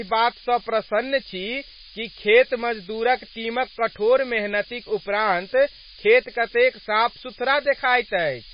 बातसँ प्रसन्न छी कि खेत मजदूरक टीमक कठोर मेहनतिक उपरान्त खेत कतेक साफ सुथरा देखाइत अछि।